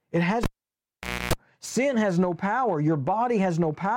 It has Sin has no power. Your body has no